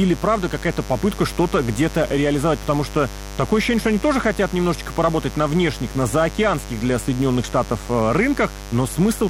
или, правда, какая-то попытка что-то где-то реализовать, потому что такое ощущение, что они тоже хотят немножечко поработать на внешних, на заокеанских для Соединенных Штатов э, рынках, но смысл